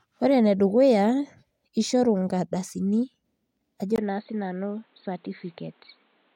Ore enedukuya, kishoru inkardasini ajo naa sinanu certificates.